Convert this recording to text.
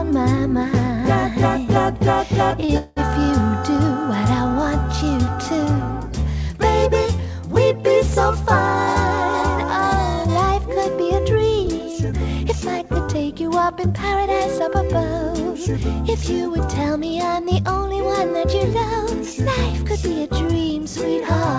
my mind. If you do, I in paradise up above. If you would tell me I'm the only one that you love, life could be a dream, sweetheart.